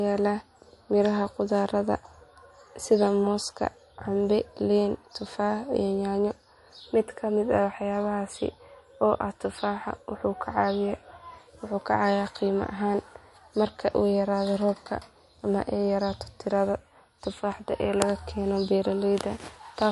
yaal miraha khudradda sida moos canbe liin tufaax iyo yaanyo mid ka mid ah waxyaabahaasi oo ah tufaaxa wuxuu kacayaa qiimo ahaan marka ay yaraato roobka ama ay yaraato tirada tufaaxa ee laga keeno beeralayda